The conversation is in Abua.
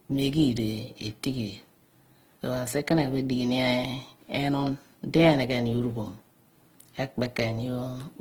bi-ma gheel rehgheel asikenegh edighen enon di enighe okonom, ekpekeeny